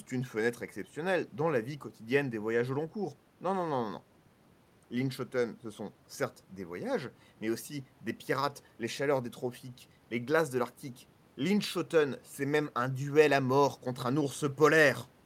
une fenêtre exceptionnelle dans la vie quotidienne des voyages au long cours. Non, non, non, non, non. Lynchotten, ce sont certes des voyages, mais aussi des pirates, les chaleurs des tropiques, les glaces de l'Arctique, Lynchotten c'est même un duel à mort contre un ours polaire.